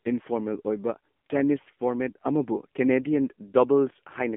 informal ꯑꯣꯏꯕ, tennis format ꯑꯃꯕꯨ Canadian doubles ꯍꯥꯏꯅ